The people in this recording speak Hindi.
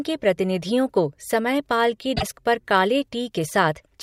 के प्रतिनिधियों को समयपाल की डेस्क पर काले टी के साथ